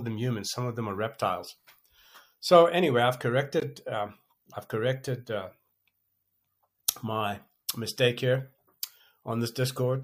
them humans. Some of them are reptiles. So anyway, I've corrected, uh, I've corrected uh, my mistake here on this Discord.